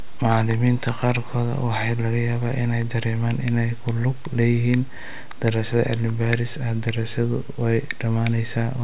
Macallimiinta qaarkood, waxaa laga yaabaa inay dareemaan inay ku lug leeyihiin daraasad cilmi-baaris ah, daraasaddu way dhammaanaysaa,